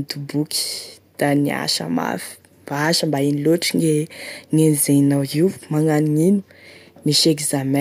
nidoboky da niasa mafy, va sa mba ino lotry gne gne enzehinao io, magnano ino, misy examen